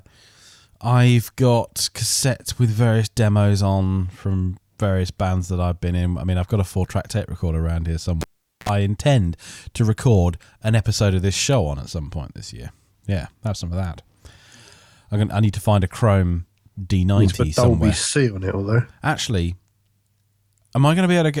I've got cassettes with various demos on from various bands that I've been in. I mean, I've got a four track tape recorder around here somewhere, I intend to record an episode of this show on at some point this year. Yeah, have some of that. I'm gonna, I need to find a Chrome D90 it's somewhere. Dolby C on it, although actually, Am I going to be able to get?